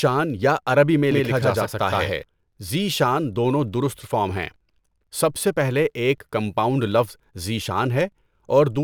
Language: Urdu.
ذیشان یا عربی میں لکھا جا سکتا ہے ذی شان دونوں درست فارم ہیں، سب سے پہلے ایک کمپاؤنڈ لفظ ذیشان ہے اور